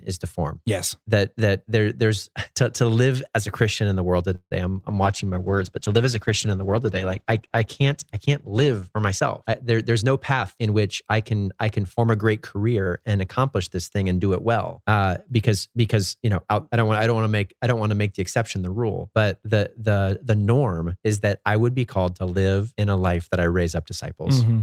is to form. Yes, that that there there's to to live as a Christian in the world today. I'm I'm watching my words, but to live as a Christian in the world today, like I I can't I can't live for myself. I, there there's no path in which I can I can form a great career and accomplish this thing and do it well. Uh, because because you know I don't want I don't want to make I don't want to make the exception the rule, but the the the norm is that I would be called to live in a life that I raise up disciples. Mm-hmm.